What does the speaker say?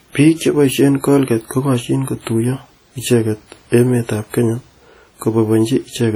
Bik cheboishe kolket kokoshin kotuyo icheket emet ab kenya koboiboji icheket